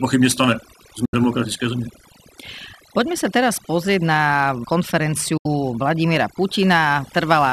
nepochybně stane. Jsme demokratické země. Poďme sa teraz pozrieť na konferenciu Vladimíra Putina. Trvala